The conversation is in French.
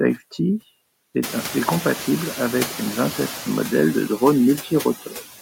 Safe-T est compatible avec une vingtaine de modèles de drones multirotors.